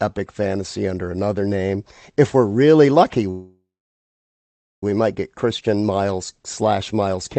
epic fantasy under another name. If we're really lucky, we might get Christian Miles slash Miles